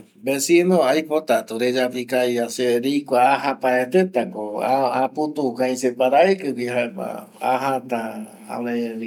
Vecino aipota tu reyapo ikavi va se reikua aja paraete ta ko, aputu ko ai se mbraiki gui jaema ajata amae